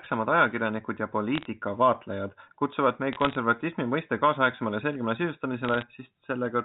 ärksamad ajakirjanikud ja poliitikavaatlejad kutsuvad meid konservatismi mõiste kaasaegsemale ja selgemale sisustamisele, siis sellega